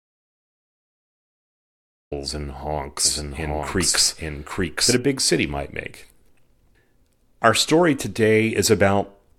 rattles and honks and creaks that a big city might make. Our story today is about